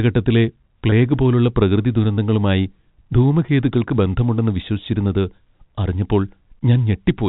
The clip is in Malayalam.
പ്ലേഗ് പോലുള്ള പ്രകൃതി ദുരന്തങ്ങളുമായി ധൂമകേതുക്കൾക്ക് ബന്ധമുണ്ടെന്ന് വിശ്വസിച്ചിരുന്നത് അറിഞ്ഞപ്പോൾ ഞാൻ ഞെട്ടിപ്പോയി.